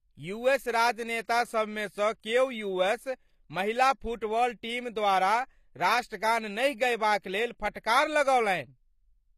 U S राजनेतासब मे स क्यो यू.एस , महिला फुटबॉल टीम द्वारा राष्ट्रगान नहि गयबा क लेल फटकार लगौलनि।